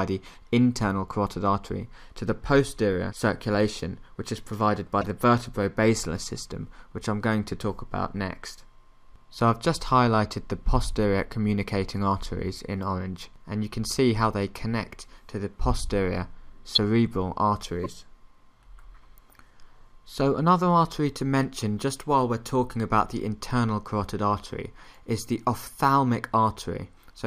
the internal carotid artery to the posterior circulation, which is provided by the vertebrobasilar system, which I'm going to talk about next. So I've just highlighted the posterior communicating arteries in orange and you can see how they connect to the posterior cerebral arteries. So another artery to mention just while we're talking about the internal carotid artery is the ophthalmic artery. So